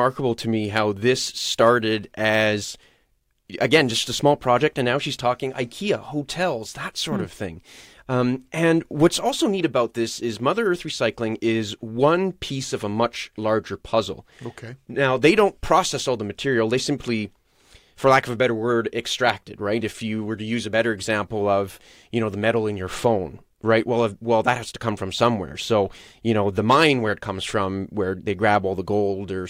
remarkable to me how this started as, again, just a small project, and now she's talking IKEA, hotels, that sort mm. of thing. Um, and what's also neat about this is Mother Earth Recycling is one piece of a much larger puzzle. Okay. Now, they don't process all the material, they simply for lack of a better word, extracted, right? If you were to use a better example of, you know, the metal in your phone, right? Well, well, that has to come from somewhere. So, you know, the mine where it comes from, where they grab all the gold or